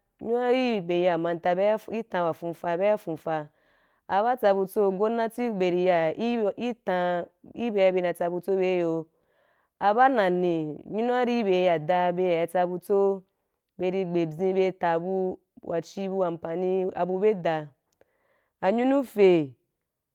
nyunua yi bye ya i manta be ya fun i tam wa fuufa bye ya fuufa a ba tsa butso gonati be ri ya i, i tan i byea be na tsa butso be í yo a ba nani nyunu wa ri be rí ya da be ya í tsa butso be ri gbe pyin be i ta abu wa dí bu ann pani abu bye da amyunu fe